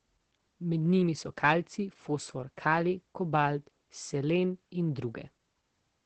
Med njimi so kalcij, fosfor, kalij, kobalt, selen in druge.